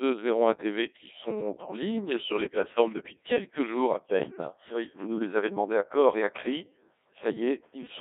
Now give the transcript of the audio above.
de 01 TV qui sont en ligne sur les plateformes depuis quelques jours à peine. Oui, vous nous les avez demandés à corps et à cri. Ça y est, ils sont